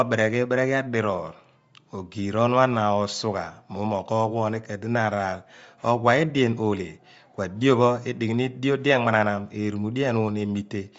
roberighi ibereghi adiroor rogira onua na roo sugha mo oghoogh pho ni kuidi na araal kua dio pho adighi ni dio di ekpanam adio di erumudio enuum emite